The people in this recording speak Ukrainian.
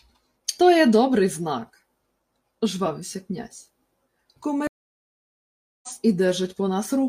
— То є добрий знак, — ожвавився князь. — Кумири нас і держать по нас